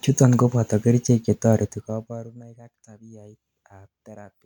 chuton koboto kerichek chetoreti kaborunoik ak tabiait ab therapy